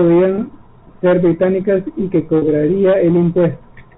podían ser británicas y que cobraría el impuesto.